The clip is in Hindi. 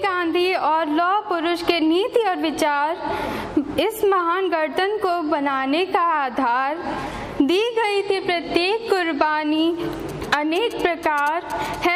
गांधी और लौ पुरुष के नीति और विचार इस महान गणतंत्र को बनाने का आधार दी गई थी प्रत्येक कुर्बानी अनेक प्रकार है